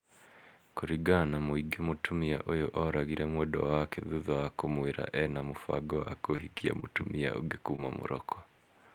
kũringana na mũingĩ mũtumia ũyũ oragire mwendwa wake thutha wa kũmwira ena mũbango wa kũhikia mũtumia ũngi kuma morocco